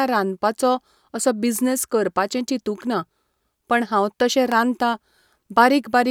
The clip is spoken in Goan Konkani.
रांदपाचो असो बिझनेस करपाचें चिंतूंक ना पण हांव तशें रांदतां, बारीक बारीक